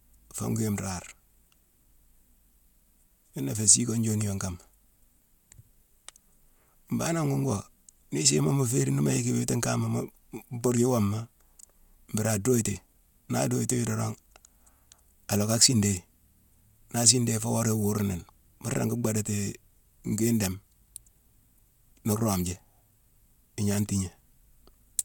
foo gwii nrare. yuna ifé siikone joni yonne kama. Mbaanangh ghune oo, ni isiima mu féérine, ni mu yick iwiitine kama, mu-mu buryi wooma mburu a duitiyi. Naa duitiyi dorong, a loka siindayi. Naa siindayi fo worama i wuuruni ni: mu ringi bhadatii gwii ndéme mu roomeji, ignan tigné.